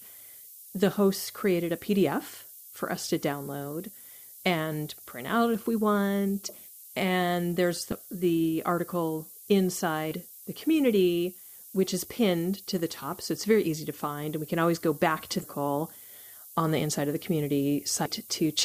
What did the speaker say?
the hosts created a PDF for us to download and print out if we want. And there's the the article inside the community which is pinned to the top. So it's very easy to find. And we can always go back to the article on the Inside of the Community site to check